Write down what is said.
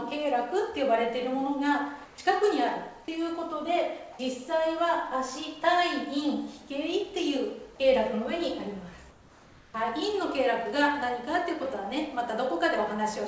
経絡って呼ばれているものが近くにあるっていうことで実際は足対陰飛形っていう経絡の上にあります、はい、陰の経絡が何かっていうことはねまたどこかでお話を